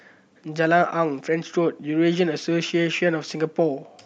Jalan Awang French Road Eurasian Association of Singapore